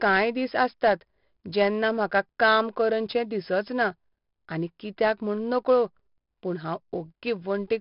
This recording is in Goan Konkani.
कांय दिस आसतात जेन्ना म्हाका काम करनशें दिसचना आनी कित्याक म्हूण नकळो पूण हांव ओग्गी वणटींक